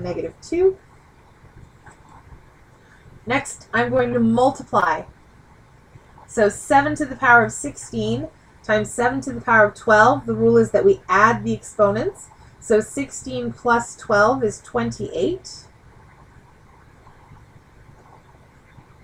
negative 2. Next, I'm going to multiply. So 7 to the power of 16 times 7 to the power of 12. The rule is that we add the exponents. So 16 plus 12 is 28.